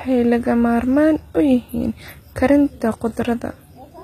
waxay lagama maarmaan u yihiin koritaanka khudradda.